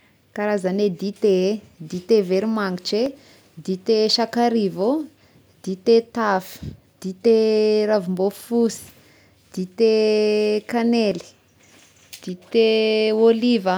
Karazagne dite eh: dite veromangitry eh, dite sakarivo oh, dite taf, dite ravimbôfosy, dite kanely, dite ôliva